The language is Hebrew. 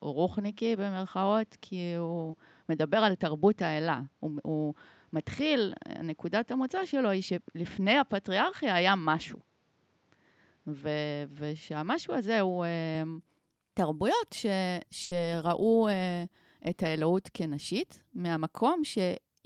הוא רוחניקי במרכאות, כי הוא מדבר על תרבות האלה. הוא, הוא מתחיל, נקודת המוצא שלו היא שלפני הפטריארכיה היה משהו. ו, ושהמשהו הזה הוא... אה, תרבויות ש, שראו אה, את האלוהות כנשית, מהמקום שאישה